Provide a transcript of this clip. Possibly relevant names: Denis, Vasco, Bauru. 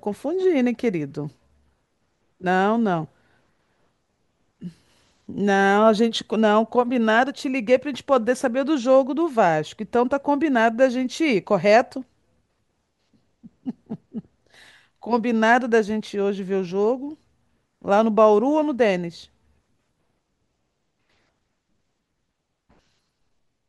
confundindo, hein, querido? Não, não. Não, a gente, não, combinado, eu te liguei para a gente poder saber do jogo do Vasco. Então tá combinado da gente ir, correto? Combinado da gente ir hoje ver o jogo lá no Bauru ou no Denis?